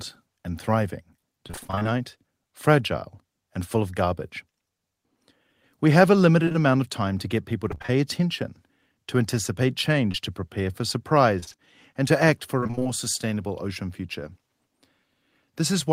and thriving to finite, fragile, and full of garbage. We have a limited amount of time to get people to pay attention, to anticipate change, to prepare for surprise, and to act for a more sustainable ocean future. This is